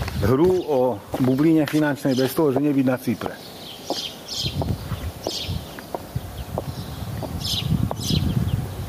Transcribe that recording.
hru o bublíne finančnej bez toho, že nebyť na Cypre?